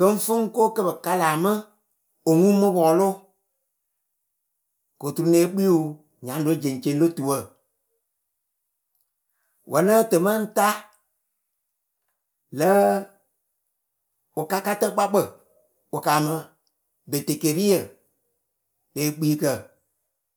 kɨ ŋ fɨ ŋ ko kɨ pɨ kala mɨ oŋuŋ mɨ pɔlʊ koturu née kpi wɨ nyaŋɖǝ we jeŋceŋ lo tuwǝ wǝ nǝ tɨ mɨŋ ta lǝ̌ wɨkakatǝkpakpǝ wɨ kaamɨ betekeliyǝ le ekpiikǝ